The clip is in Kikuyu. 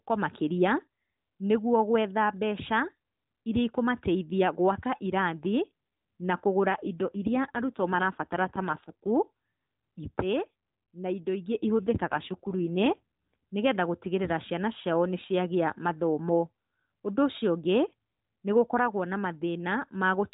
makĩria nĩguo gwetha mbeca irĩa ikũmateithia gwaka irathi, na kũgũra indo irĩa arutwo marabatara ta mabuku, itĩ na indo ingĩ ihũthĩkaga cukuru-inĩ, nĩgetha gũtigĩrĩra ciana ciao nĩ ciagĩa mathomo. Ũndũ ũcio ũngĩ, nĩ gũkoragwo na mathĩna ma